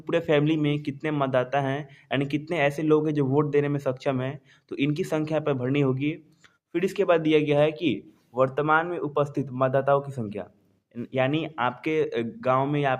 पूरे फैमिली में कितने मतदाता हैं यानी कितने ऐसे लोग हैं जो वोट देने में सक्षम हैं तो इनकी संख्या पर भरनी होगी फिर इसके बाद दिया गया है कि वर्तमान में उपस्थित मतदाताओं की संख्या यानी आपके गांव में